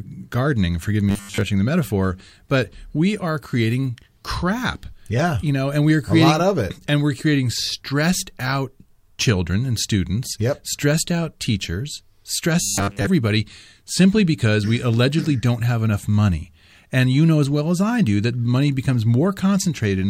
gardening, forgive me for stretching the metaphor, but we are creating crap. Yeah. You know, and we are creating a lot of it. And we're creating stressed out children and students, yep. stressed out teachers, stressed out everybody simply because we allegedly don't have enough money. And you know as well as I do that money becomes more concentrated in